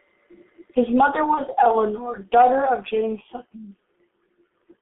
His mother was Eleanor, daughter of James Sutton.